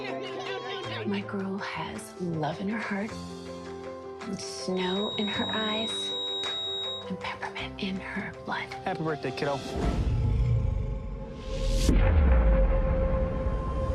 My girl has love in her heart, and snow in her eyes, and peppermint in her blood. Happy birthday, kiddo.